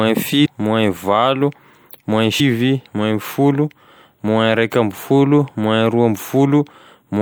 moins fiti, moins valo, moins sivy, moins folo, moins raika amby folo, moins roy amby folo,